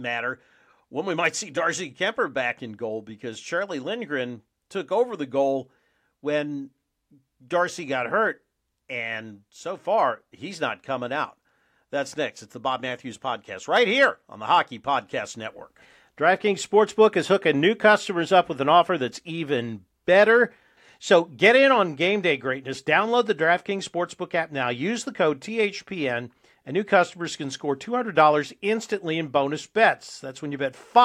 matter, when we might see Darcy Kuemper back in goal because Charlie Lindgren took over the goal when Darcy got hurt. And so far, he's not coming out. That's next. It's the Bob Matthews Podcast right here on the Hockey Podcast Network. DraftKings Sportsbook is hooking new customers up with an offer that's even better. So get in on game day greatness. Download the DraftKings Sportsbook app now. Use the code THPN and new customers can score $200 instantly in bonus bets. That's when you bet five